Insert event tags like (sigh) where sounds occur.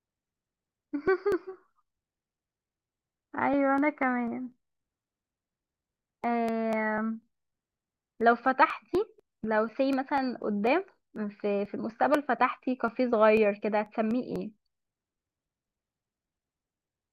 (laughs) ايوه انا كمان لو فتحتي لو سي مثلا قدام في في المستقبل فتحتي كافيه صغير كده هتسميه ايه